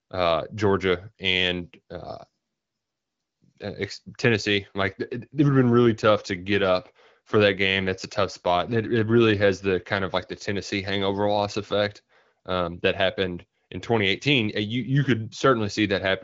uh, Georgia and uh, uh Tennessee. Like it, it would have been really tough to get up for that game. That's a tough spot. It, it really has the kind of like the Tennessee hangover loss effect um, that happened in 2018. You you could certainly see that happening